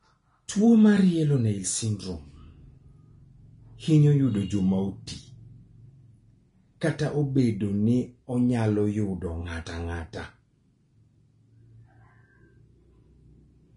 Tuwo mar yellow nail syndrome, hinyo yudo joma oti, kata obedo ni onyalo yudo ng'ato ang'ata.